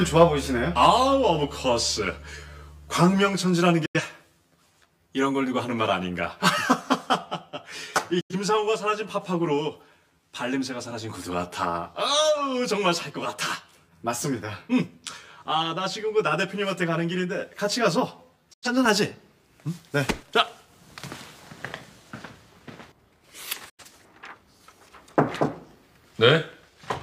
좋아 보이시네요. 아우 오브 코스. 광명천지라는 게 이런 걸 두고 하는 말 아닌가. 이 김상우가 사라진 팝팍으로 발냄새가 사라진 구두 같아. 아우 정말 살 것 같아. 맞습니다. 음. 아나 지금 그 나 대표님한테 가는 길인데 같이 가서 한잔하지. 응? 네. 자. 네.